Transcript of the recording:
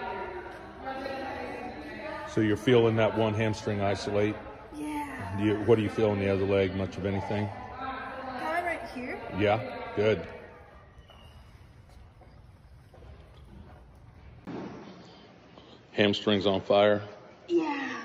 So you're feeling that one hamstring isolate? Yeah. Do you, what do you feel in the other leg? Much of anything? Probably right here. Yeah, good. Hamstrings on fire? Yeah,